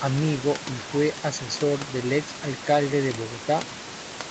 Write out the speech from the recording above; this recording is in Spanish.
amigo y fue asesor del ex alcalde de Bogotá